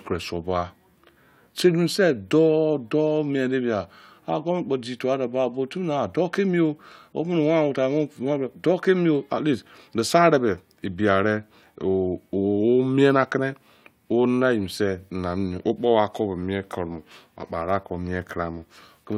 pre suo bo a seri mo se dou, dou mien da bia owo kpodi tuwa de dou ke emi omene n governent don ke emi at least me se ere ebi ere. oh mien na ke ne oh ni me se owo kpo akobo mien kere mii agbara g kpo mien kere mo keme